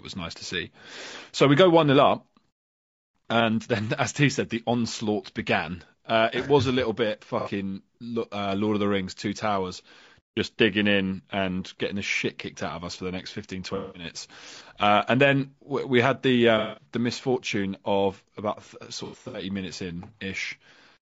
was nice to see. So we go one 0 up, and then as T said, the onslaught began. Uh, it was a little bit fucking uh, Lord of the Rings, Two Towers, just digging in and getting the shit kicked out of us for the next 15, 20 minutes. Uh, and then we, had the um, the misfortune of about th- sort of 30 minutes in ish